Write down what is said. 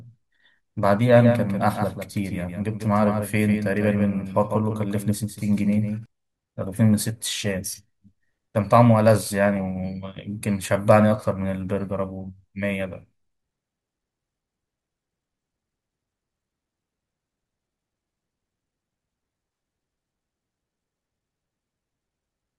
بعديه يعني كان احلى بكتير يعني جبت معاه رغيفين تقريبا الحوار كله كلفني 60 جنيه رغيفين من ست الشاي كان طعمه ألذ يعني ويمكن شبعني أكتر من البرجر أبو مية ده